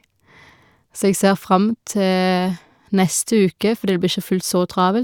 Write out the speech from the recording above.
Så jeg ser fram til neste uke, fordi det blir ikke fullt så travelt.